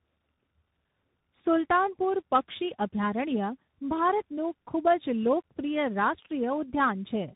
સુલતાનપુર પક્ષી અભયારણ્ય ભારતનું ખૂબ જ લોકપ્રિય રાષ્ટ્રીય ઉદ્યાન છે.